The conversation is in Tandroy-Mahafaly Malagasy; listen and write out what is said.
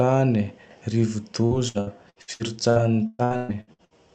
rivo-doza, firotsahan tane.